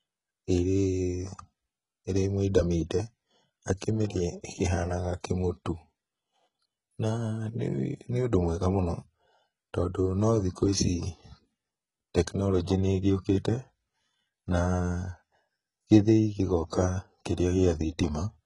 ĩrĩ mindaminde, akĩmĩrĩe ĩkĩhanaga kĩmũtu. Na nĩ ũndũ mwega mũno tondũ no thikũ ici technology nĩ ĩgĩũkĩte na githĩi gĩgoka kĩrĩa gĩa thitima,